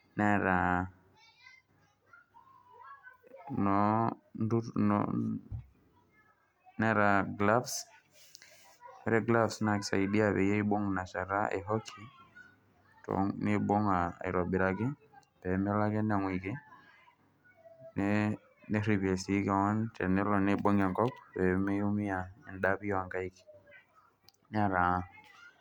neeta gloves , ore gloves naa kisaidia peyie ibung inashata ehawkey nibung aitobiraki pemelo ake ninguiki , neripie sii kewon tenelo nibung enkop pemiumia indapi onkaik , neeta